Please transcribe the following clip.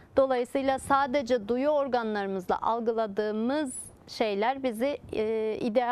Dolayısıyla sadece duyu organlarımızla algıladığımız şeyler bizi e,